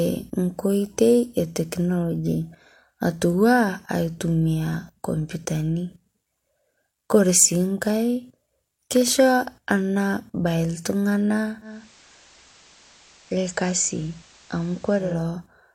nkotei e teknoloji atua aitumia kompyutani. Kore sii nkaai keishoo ana baye ltung'ana lkasi amu kore leloo